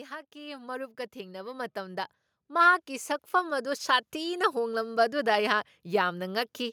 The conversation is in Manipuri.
ꯑꯩꯍꯥꯛꯀꯤ ꯃꯔꯨꯞꯀ ꯊꯦꯡꯅꯕ ꯃꯇꯝꯗ ꯃꯍꯥꯛꯀꯤ ꯁꯛꯐꯝ ꯑꯗꯨ ꯁꯥꯊꯤꯅ ꯍꯣꯡꯂꯝꯕ ꯑꯗꯨꯗ ꯑꯩꯍꯥꯛ ꯌꯥꯝꯅ ꯉꯛꯈꯤ꯫